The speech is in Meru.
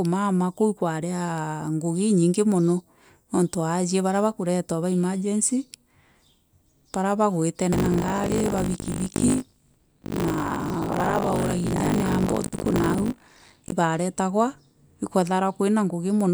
kûmama ikwari a ngûgi inyingi mûno nontû ajie bara bakûretwa ba emagenci bara bagwire na ngari bakiki naa baûragi ni amba ûrûkû naû ibaretagwa, ikwaithagirwa kwina ngûgi mono